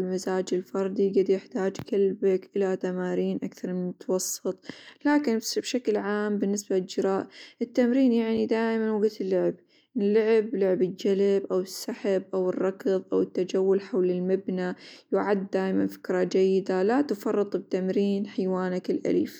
والمزاج الفردي، قد يحتاج كلبك إلى تمارين أكثر من المتوسط، لكن بشكل عام بالنسبة للجراء التمرين يعني دائمًا وقت اللعب اللعب، لعب الجلب، أو السحب، أو الركظ، أو التجول حول المبنى، يعد دايمًا فكرة جيدة، لا تفرط بتمرين حيوانك الأليف.